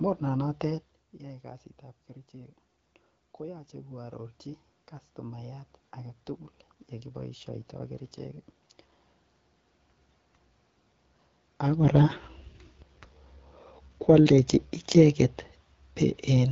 mornanatet neyoe kasit ab kerichek ko yoche koarorchi kastomayat agetugul yekiboisioto kerichek, ak kora koaldechi icheget en